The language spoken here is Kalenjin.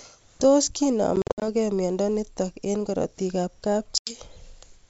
Tos kinamdaikei miondo nitok eng' karatik ab kapchii